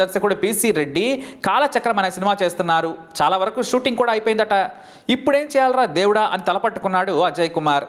దర్శకుడు పీసీ రెడ్డి కాలచక్రం అనే సినిమా చేస్తున్నారు చాలా వరకు షూటింగ్ కూడా అయిపోయిందట ఇప్పుడేం చేయాలరా దేవుడా అని తలపట్టుకున్నాడు అజయ్ కుమార్